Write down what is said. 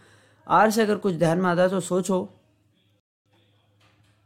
are से अगर कुछ ध्यान में आता है तो सोचो